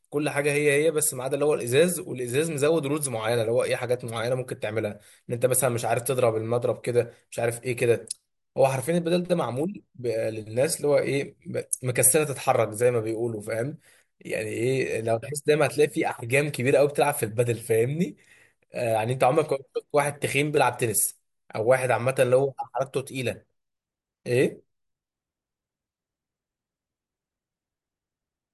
كل حاجه هي هي بس ما عدا اللي هو الازاز والازاز مزود رولز معينه اللي هو ايه حاجات معينه ممكن تعملها ان انت مثلا مش عارف تضرب المضرب كده مش عارف ايه كده هو حرفيا البدل ده معمول ب- للناس اللي هو ايه ب- مكسله تتحرك زي ما بيقولوا فاهم يعني ايه لو تحس دايما هتلاقي في احجام كبيره قوي بتلعب في البدل فاهمني آه، يعني انت عمرك ما شفت واحد تخين بيلعب تنس او واحد عامه اللي هو حركته تقيله ايه